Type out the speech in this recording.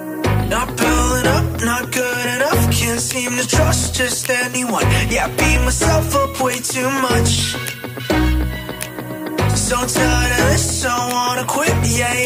Not building up, not good enough Can't seem to trust just anyone Yeah, I beat myself up way too much so tired of this, I wanna quit Yeah,